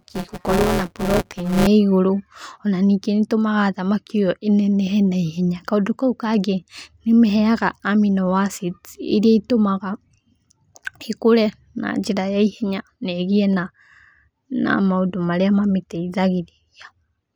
gũkorwo na puroteini ya igũru, o na ningĩ nĩ ĩtũmaga thamaki ĩyo ĩnenehe na ihenya, kaũndũ kau kangĩ nĩ ĩmĩheaga amino acids iria itũmaga ikũre na njĩra ya ihenya na ĩgĩe na maũndũ marĩa mamĩteithagĩrĩria